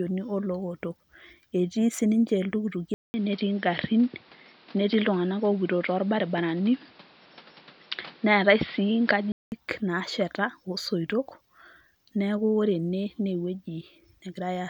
Joni oloo oto, etii sininje iltukutuki metii ingarin, metii iltunganak oo poito too baribarani, neetai sii inkajijik naasheta oo soito. Neeku ore ene naa ewoji negirai